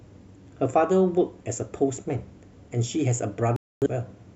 her father worked as a postman and she has a brother well